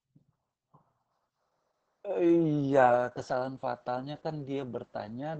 Eh, Iya, kesalahan fatalnya kan dia bertanya